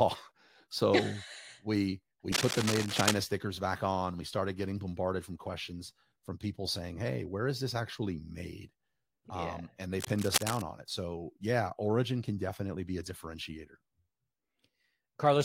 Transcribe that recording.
law. So we we put the made in China stickers back on. We started getting bombarded from questions from people saying, "Hey, where is this actually made?" Yeah. Um, and they pinned us down on it. So yeah, origin can definitely be a differentiator. Carlos,